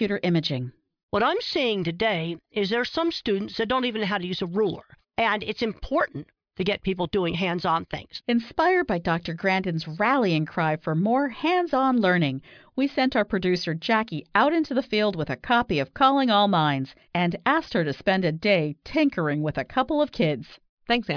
imaging. What I'm seeing today is there are some students that don't even know how to use a ruler, and it's important to get people doing hands on things. Inspired by Dr. Grandin's rallying cry for more hands on learning, we sent our producer Jackie out into the field with a copy of Calling All Minds and asked her to spend a day tinkering with a couple of kids. Thanks,